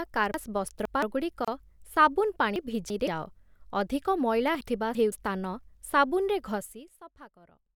କାର୍ପାସ ବସ୍ତ୍ରଗୁଡ଼ିକ ସାବୁନ ପାଣିରେ ଭିଜାଅ । ଅଧିକ ମଇଳା ହେଉଥିବା ସ୍ଥାନ ସାବୁନରେ ଘଷି ସଫାକର ।